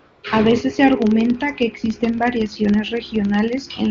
A veces se argumenta que existen variaciones regionales en